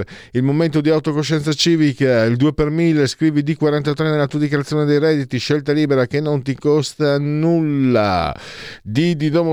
il momento di autocoscienza civica, il 2 per 1000, scrivi D43 nella tua dichiarazione dei redditi, scelta libera che non ti costa nulla. D di